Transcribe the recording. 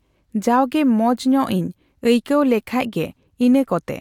ᱡᱟᱜᱜᱮ ᱢᱚᱸᱡ ᱧᱚᱜ ᱤᱧ ᱟᱹᱭᱠᱟᱹᱣ ᱞᱮᱠᱷᱟᱡ ᱜᱮ ᱤᱱᱟᱹ ᱠᱚᱛᱮ᱾